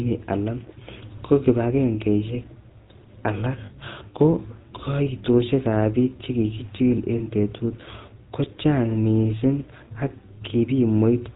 mii alan ko kibagengeisiek alak ko koitosiekab bik chekichigili en betut kochang missing, ak kipimoit